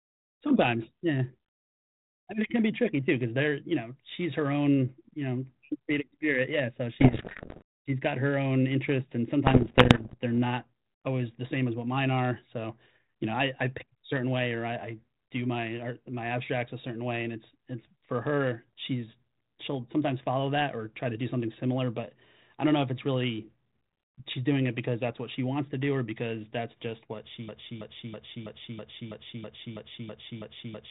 Sometimes, yeah, I mean it can be tricky too because they're you know she's her own you know creative spirit, yeah. So she's she's got her own interests, and sometimes they're they're not always the same as what mine are. So, you know, I I paint a certain way, or I, I do my art, my abstracts a certain way, and it's it's for her. She's she'll sometimes follow that or try to do something similar, but I don't know if it's really she's doing it because that's what she wants to do or because that's just what she But